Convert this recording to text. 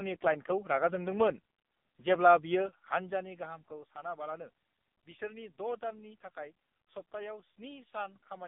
जोंनि क्लाइन्टखौ रागा जोंदोंमोन जेब्ला बियो हान्जानि गाहामखौ सानालाबानो बिसोरखौ 6 दाननि थाखाय सप्तायाव 7 सान खामानि